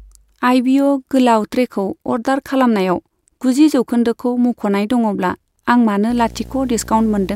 आइविय' गोलाव ट्रेखौ अर्डार खालामनायाव गुजि जौखोन्दोखौ मुंख'नाय दङब्ला, आं मानो लाथिख' डिसकाउन्ट मोनदों।